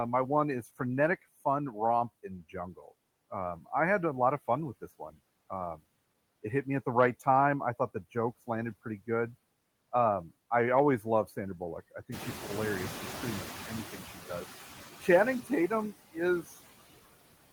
my one is frenetic fun romp in jungle. Um, I had a lot of fun with this one. Um, it hit me at the right time. I thought the jokes landed pretty good. Um, I always love Sandra Bullock. I think she's hilarious in pretty much anything she does. Channing Tatum is